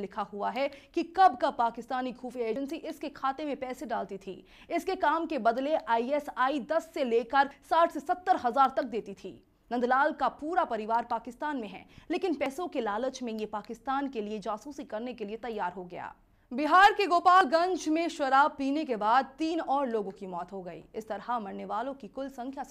लिखा हुआ है कि कब कब पाकिस्तानी खुफिया एजेंसी इसके खाते में पैसे डालती थी इसके काम के बदले आईएसआई 10 से लेकर 60 से सत्तर हजार तक देती थी नंदलाल का पूरा परिवार पाकिस्तान में है लेकिन पैसों के लालच में ये पाकिस्तान के लिए जासूसी करने के लिए तैयार हो गया बिहार के गोपालगंज में शराब पीने के बाद तीन और लोगों की मौत हो गई इस तरह मरने वालों की कुल संख्या